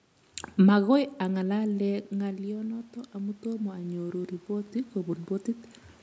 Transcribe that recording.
Magoi ang'alale ng'alyonoto amu tomo anyoru rebot kobun botit